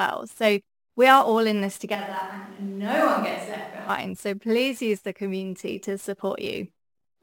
well. So we are all in this together and no one gets left behind. So please use the community to support you.